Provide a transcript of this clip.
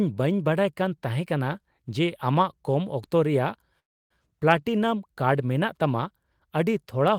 ᱤᱧ ᱵᱟᱹᱧ ᱵᱟᱰᱟᱭ ᱠᱟᱱ ᱛᱟᱦᱮᱠᱟᱱᱟ ᱡᱮ ᱟᱢᱟᱜ ᱠᱚᱢ ᱚᱠᱛᱚ ᱨᱮᱭᱟᱜ ᱯᱞᱟᱴᱤᱱᱟᱢ ᱠᱟᱨᱰ ᱢᱮᱱᱟᱜ ᱛᱟᱢᱟ ᱾ ᱟᱹᱰᱤ ᱛᱷᱚᱲᱟ